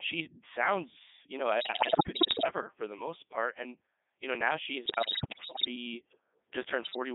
she sounds you know a, a, as good as ever for the most part, and you know now she's uh forty, just turned forty